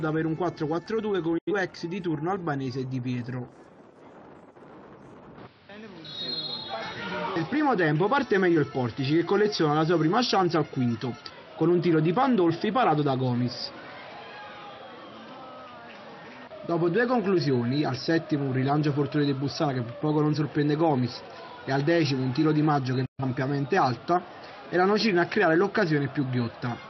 per un 4-4-2 con due ex di turno albanese e di Pietro. Nel primo tempo parte meglio il Portici che colleziona la sua prima chance al quinto, con un tiro di Pandolfi parato da Gomis. Dopo due conclusioni, al settimo un rilancio fortuna di Bussara che per poco non sorprende Gomis e al decimo un tiro di Maggio che ampiamente alta, è la Nocirina a creare l'occasione più ghiotta.